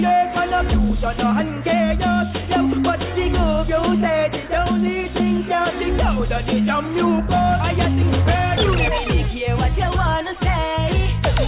Create confusion and chaos. Yeah, but the group you say the only thing that the crowd that the jam you call. I think where to really care what you wanna say.